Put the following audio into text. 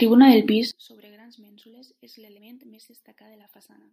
tribuna del pis, sobre grans mènsules, és l'element més destacat de la façana.